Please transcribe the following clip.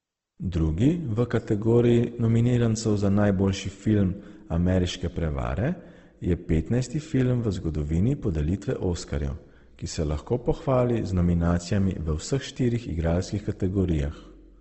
Drugi v kategoriji nominirancev za najboljši film Ameriške prevare je petnajsti film v zgodovini podelitve oskarjev, ki se lahko pohvali z nominacijami v vseh štirih igralskih kategorijah.